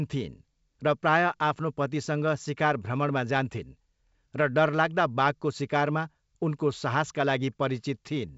थिइन् र प्रायः आफ्नो पतिसँग सिकार भ्रमणमा जान्थिन् र डरलाग्दा बाघको सिकारमा उनको साहसका लागि परिचित थिइन्।